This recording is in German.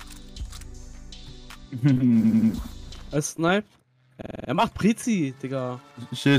er snipe. Er macht Prizi, Digga. Der